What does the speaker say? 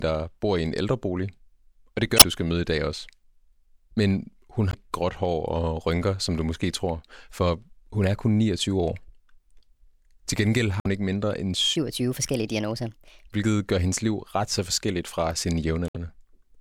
der bor i en ældrebolig, og det gør du skal møde i dag også. Men hun ikke gråt hår og rynker, som du måske tror, for hun er kun 29 år. Til gengæld har hun ikke mindre end 27 forskellige diagnoser, hvilket gør hendes liv ret så forskelligt fra sine jævnaldrende.